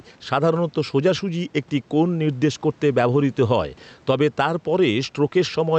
সাধারণত সোজাসুজি একটি কোণ নির্দেশ করতে ব্যবহৃত হয়। তবে তারপরে স্ট্রোকের সময়